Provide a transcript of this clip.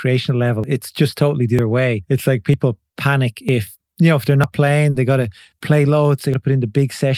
recreational level, it's just totally the other way. It's like people panic if you know if they're not playing, they got to play loads, they got to put in the big session